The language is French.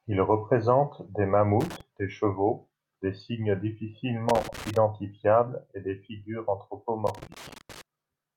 Ils représentent des mammouths, des chevaux, des signes difficilement identifiables et des figures anthropomorphiques.